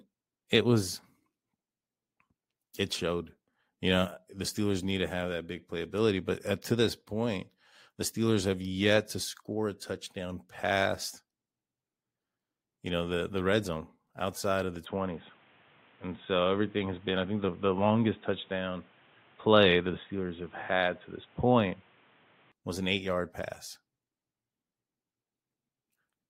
it was it showed. You know, the Steelers need to have that big playability, but at, to this point, the Steelers have yet to score a touchdown past you know the the red zone outside of the 20s and so everything has been, I think, the, the longest touchdown play that the Steelers have had to this point was an eight yard pass.